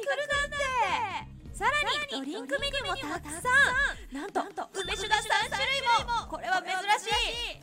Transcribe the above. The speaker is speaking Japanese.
日が来るなんてさらにドリンクメニューもたくさんなんと梅酒が3種類もこれは珍しい